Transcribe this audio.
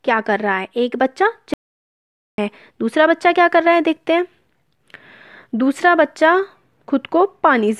क्या कर रहा है एक बच्चा है दूसरा बच्चा क्या कर रहा है देखते हैं दूसरा बच्चा खुद को पानी से